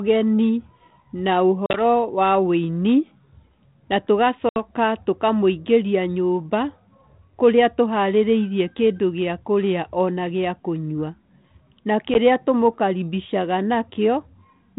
mũgeni na ũhoro wa wũini na tũgacoka tũkamũingĩria nyũmba kũrĩa tũharĩrĩirie kĩndũ gĩa kũrĩa ona gĩakũnyua. Na kĩrĩa tũmũkaribicaga nakĩo,